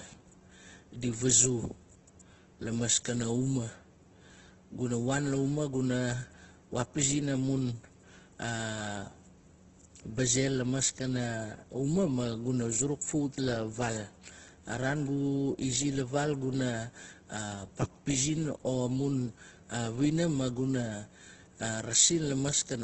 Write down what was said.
Di vazu lamaskana uma. Guna waan ia uma maguna wapizin lamaskana uma ma guna zuruk fawat la vaal. A raan gu izi la vaal paak pizin amun wina maguna rasin lamaskana